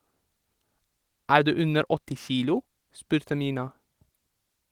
Er du under åtti kilo, spurte Myrna.